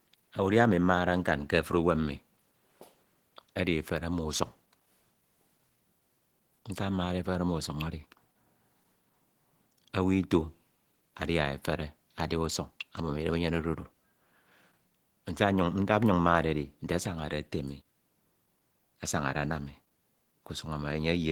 Udia ami mmade nka ke efuri uwem mmi edi efere ma usuñ. ntak mmade efere adia efere adia efere adia usuñ amum idem enyene odudu siak nnyiñ nfak nnyiñ mmade e edi nte asañade etem e. asañade aname k’usuñ emi enye eyie